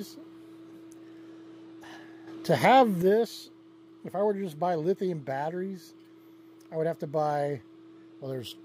to have this, if I were to just buy lithium batteries, I would have to buy well, there's